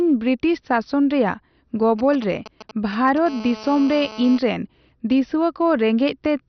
ᱤᱧ ᱵᱨᱤᱴᱤᱥ ᱥᱟᱥᱚᱱ ᱨᱮᱭᱟᱜ ᱜᱚᱵᱚᱞ ᱨᱮ ᱵᱷᱟᱨᱚᱛ ᱫᱤᱥᱟᱹᱢᱨᱮ ᱤᱧᱨᱮᱱ ᱫᱤᱥᱩᱣᱟᱹᱠᱚ ᱨᱮᱸᱜᱮᱡ ᱛᱮ